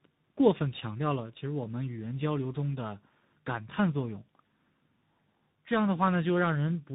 过分强调了其实我们语言交流中的感叹作用。这样的话呢，就让人不